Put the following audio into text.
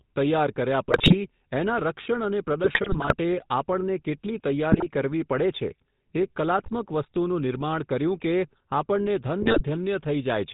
તૈયાર કર્યા પછી, એનાં રક્ષણ અને પ્રદર્શન માટે આપણને કેટલી તૈયારી કરવી પડે છે, એક કલાત્મક વસ્તુનું નિર્માણ કર્યું કે, આપણને ધન્યધન્ય થઈ જાય